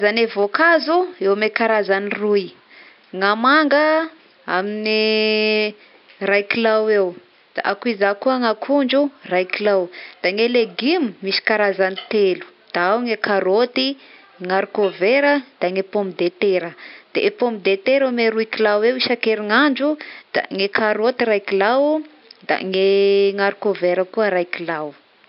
voankazo, eo ame karazagny roy gna manga amin'ny ray kilao eo, da akoa iza ko ny akondro iray kilao, da ny legioma misy karazagny telo, da ao ne karôty, ny harikôvera, da ny pomme de tera, de i pomme tera eo ame roy kilao isan-kerinandro, da ny karôty ray kilao, da gne-ny harikôvera koa ray kilao.